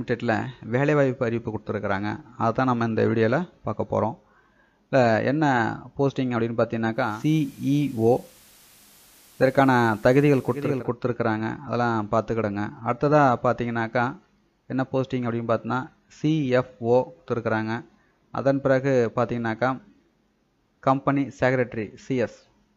லிமிடெட்டில் வேலைவாய்ப்பு அறிவிப்பு கொடுத்துருக்குறாங்க அதை தான் நம்ம இந்த வீடியோவில் பார்க்க போகிறோம் இல்லை என்ன போஸ்டிங் அப்படின்னு பார்த்தீங்கன்னாக்கா சிஇஓ e இதற்கான தகுதிகள் கொடுத்துருக்குறாங்க அதெல்லாம் பார்த்துக்கிடுங்க அடுத்ததாக பார்த்தீங்கன்னாக்கா என்ன போஸ்டிங் அப்படின்னு பார்த்தோன்னா சிஎஃப்ஓ கொடுத்துருக்குறாங்க அதன் பிறகு பார்த்தீங்கன்னாக்கா கம்பெனி செக்ரட்டரி சிஎஸ்